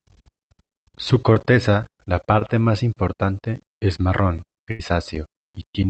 Su corteza, la parte más importante, es marrón grisáceo y tiene